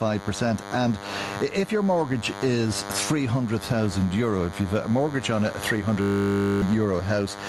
And if your mortgage is 300,000 euro, if you've a mortgage on a 300,000 euro house,